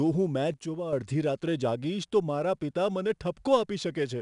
જો હું મેચ જોવા અડધી રાત્રે જાગીશ તો મારા પિતા મને ઠપકો આપી શકે છે.